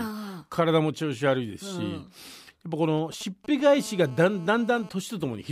体も調子悪いですし、うやっぱこのしっぺ返しがだんだんだん年とともにひ